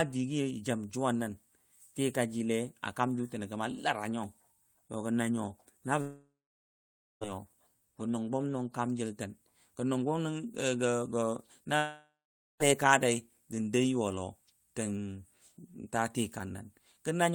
digi ja jam juwan nən tika ji le akam kanjəl tino gəm a lara nyo gə nʊng bəm nʊng kaam jiltən a ka dai ta yuwalo ta tikan nən